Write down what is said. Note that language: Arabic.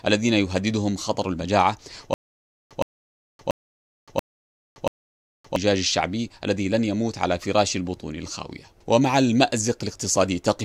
الذين يهددهم خطر المجاعة الاحتجاج الشعبي الذي لن يموت على فراش البطون الخاوية ومع المأزق الاقتصادي تقف